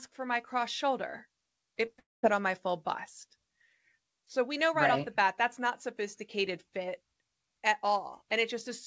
for my cross shoulder. It it on my full bust. So we know right, right. off the bat that's not sophisticated fit at all. And it just